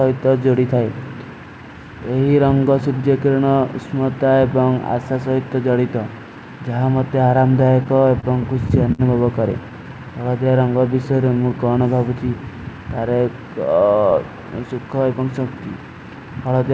ସହିତ ଜଡୀ ଥାଈ। ଯହୀ ରଂଗୋ ସୁଧ୍ଯକରିଣ ଉସ୍ମତା ଏବଂ ଆଶା ସହିତ ଜଡୀ ଥା। ଜହାଂ ମତେ ହରାମ ଦାଏକୋ ଏବଂ କୁଛ ଚେହନ ବାବୋ କରେ। ଅମ୍ହିଵନେ ହଲଧ୍ଯା ରଂଗୋ କୁ ସୁଖ୍ଖ, ସକ୍ତି